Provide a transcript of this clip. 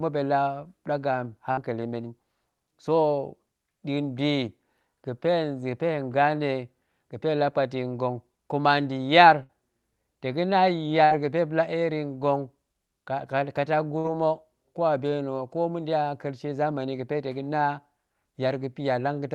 muop ɗe la ɗaga hankeli men yi, so nɗa̱a̱n bi ga̱pe hen gane ga̱pe muop la puat yi ngong, kuma nda̱ yar, ta̱ ga̱na yar ga̱pe muop la eer yi ngong kat kat a gurum ho ƙo a bina̱ ho, ƙo ma̱nɗe a kershe zamani ga̱pe tong ga̱na yar ga̱pya ga̱lang ga̱teng